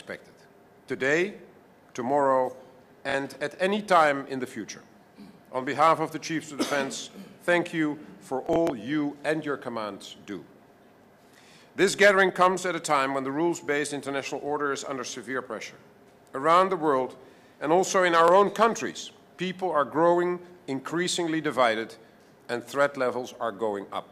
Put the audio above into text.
unexpected. Today, tomorrow, and at any time in the future. On behalf of the Chiefs of Defense, thank you for all you and your commands do. This gathering comes at a time when the rules-based international order is under severe pressure. Around the world, and also in our own countries, people are growing increasingly divided and threat levels are going up.